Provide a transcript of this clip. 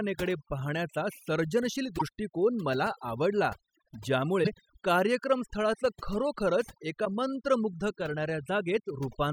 पाहण्याचा सर्जनशील दृष्टीकोन मला आवडला, ज्यामुळे कार्यक्रमस्थळाचं खरोखरच एका मंत्रमुग्ध करणाऱ्या जागेत रूपांतर